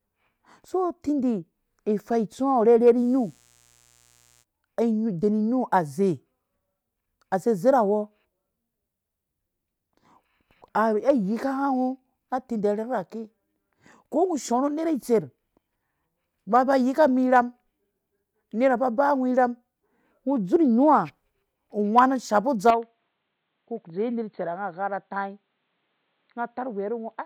Soo itsindi ifai tsuwa awu rherhe niinu iden inu azei aj azezerhawɔ ai yika nga ngo na tindii rherherake ko ngɔ shorhu nerha itser ba ba yika mi irham nerha ba baa ngɔ irham ngɔ dzur ina ha uwanu shapu udzua ku dzowe ner tser ha nga gha rha atau nga tarh uwe rhu ngɔ gha rha atai nga tarh uwe rhu ngo